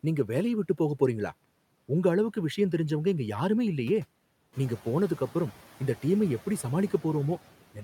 நீங்க வேலைய விட்டு போக போறீங்களா? உங்க அளவுக்கு விஷயம் தெரிஞ்சவங்க இங்க யாருமே இல்லையே! நீங்க போனதுக்கு அப்புறம் இந்த டீமை எப்படி சமாளிக்க போறோமோ!